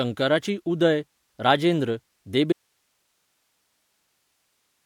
शंकराचीं उदय, राजेंद्र, देबेंद्र भावंडां.